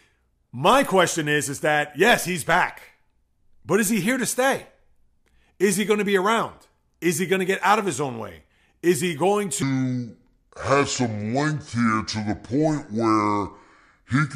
my question is, is that yes, he's back. But is he here to stay? Is he going to be around? Is he going to get out of his own way? Is he going to have some length here to the point where he